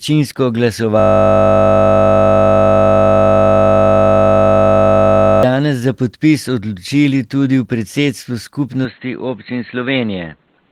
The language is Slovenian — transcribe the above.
večinsko glasovalo danes za podpis odločili tudi v predsedstvu Skupnosti občin Slovenije.